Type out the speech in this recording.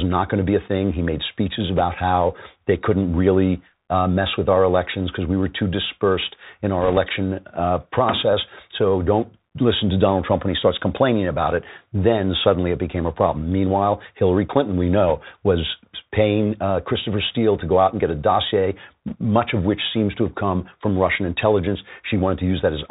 not going to be a thing. He made speeches about how they couldn't really uh, mess with our elections because we were too dispersed in our election uh, process. So don't listen to Donald Trump when he starts complaining about it, then suddenly it became a problem. Meanwhile, Hillary Clinton, we know, was paying uh, Christopher Steele to go out and get a dossier, much of which seems to have come from Russian intelligence. She wanted to use that as